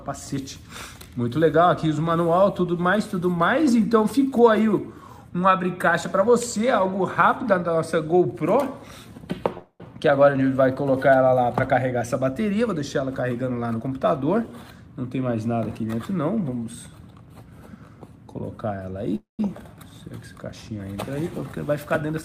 capacete. Muito legal, aqui o manual, tudo mais, tudo mais. Então ficou aí o um abre caixa para você, algo rápido da nossa GoPro, que agora a gente vai colocar ela lá para carregar essa bateria, vou deixar ela carregando lá no computador, não tem mais nada aqui dentro não, vamos colocar ela aí, será que essa caixinha entra aí, porque vai ficar dentro dessa